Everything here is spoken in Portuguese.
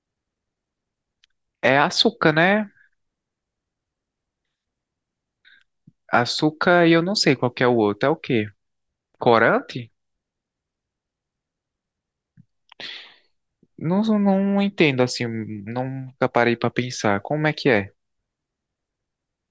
É açúcar, né? Açúcar e eu não sei qual que é o outro, é o quê? Corante? Não, não entendo assim, nunca parei pra pensar. Como é que é?